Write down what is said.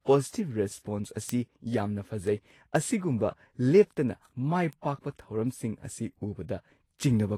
Positive response ꯑꯁꯤ ꯌꯥꯝꯅ ꯐꯖꯩ꯫ ꯑꯁꯤꯒꯨꯝꯕ ꯂꯦꯞꯇꯅ ꯃꯥꯏ ꯄꯥꯛꯄ ꯊꯧꯔꯝꯁꯤꯡ ꯑꯁꯤ ꯎꯕꯗ ꯆꯤꯡꯅꯕ